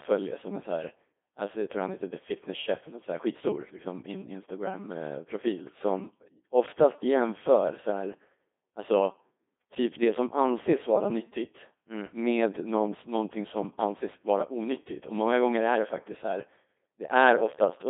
följer som är så här, alltså jag tror han heter The Fitness Chef eller något så här, skitstor liksom, in, Instagram-profil. Eh, som oftast jämför så här, alltså typ det som anses vara nyttigt mm. med någons, någonting som anses vara onyttigt. Och många gånger är det faktiskt så här, det är oftast, och